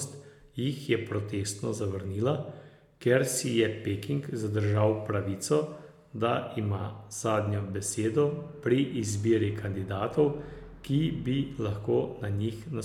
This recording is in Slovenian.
jih je protestno zavrnila, ker si je Peking zadržal pravico, da ima zadnjo besedo pri izbiri kandidatov, ki bi lahko na njih